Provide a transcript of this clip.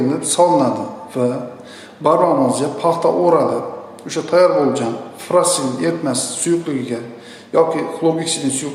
kelinib solinadi va barmog'imizga paxta o'ralib o'sha tayyor bo'lgan frassin eritmasi suyuqligiga yoki xlorgeksidin